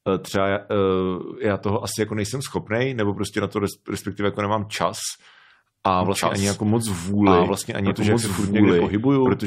e, třeba e, já toho asi jako nejsem schopnej, nebo prostě na to respektive jako nemám čas a vlastně ani jako moc vůli, protože jak se furt někde pohybuju,